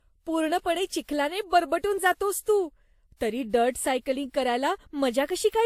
पूर्णपणे चिखलाने बरबटून जातोस तू, तरी डर्ट सायकलिंग करायला मजा कशी काय